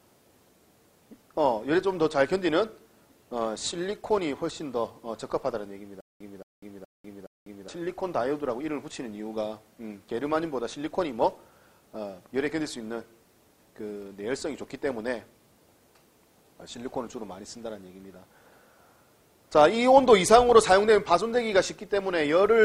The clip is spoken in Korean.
어, 열에 좀더 잘 견디는 어, 실리콘이 훨씬 더 어, 적합하다는 얘기입니다. 실리콘 다이오드라고 이름을 붙이는 이유가 음, 게르마늄보다 실리콘이 뭐 어, 열에 견딜 수 있는 그 내열성이 좋기 때문에 어, 실리콘을 주로 많이 쓴다는 얘기입니다. 자, 이 온도 이상으로 사용되면 파손되기가 쉽기 때문에 열을